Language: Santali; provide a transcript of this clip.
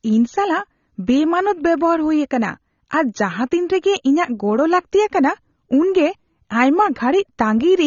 ᱤᱧ ᱥᱟᱞᱟᱜ ᱵᱮᱼᱢᱟᱱᱚᱛ ᱵᱮᱣᱦᱟᱨ ᱦᱩᱭ ᱟᱠᱟᱱᱟ ᱟᱨ ᱡᱟᱦᱟᱛᱤᱱ ᱨᱮᱜᱮ ᱤᱧᱟᱜ ᱜᱚᱲᱚ ᱞᱟᱹᱠᱛᱤ ᱟᱠᱟᱱᱟ ᱩᱱᱜᱮ ᱟᱭᱢᱟ ᱜᱷᱟᱹᱲᱤᱡ ᱛᱟᱸᱜᱤᱭ